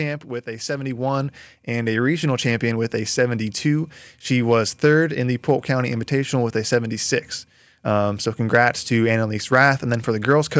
champ with a 71 and a regional champion with a 72. She was third in the Polk County Invitational with a 76. Um, so congrats to Annalise Rath. And then for the girls'